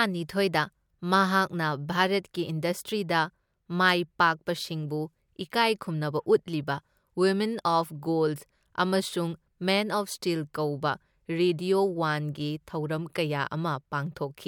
ꯇꯔꯥꯅꯤꯊꯣꯢꯗ ꯃꯍꯥꯛꯅ ꯚꯥꯔꯠꯀꯤ ꯏꯟꯗꯁꯇ꯭ꯔꯤꯗ ꯃꯥꯢꯄꯥꯛꯄꯁꯤꯡꯕꯨ ꯏꯀꯥꯢꯈꯨꯝꯅꯕ ꯎꯠꯂꯤꯕ ꯋꯤꯃꯤꯟ ꯑꯣꯐ ꯒꯣꯜꯗ ꯑꯃꯁꯨꯡ ꯃꯦꯟ ꯑꯣꯐ ꯁ꯭ꯇꯤꯜ ꯀꯧꯕ ꯔꯦꯗ꯭ꯌꯣ ꯋꯥꯟꯒꯤ ꯊꯧꯔꯝ ꯀꯌꯥ ꯑꯃ ꯄꯥꯡꯊꯣꯛꯈꯤ꯫